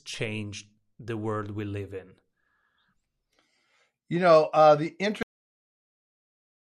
change the world we live in? You know, uh, the internet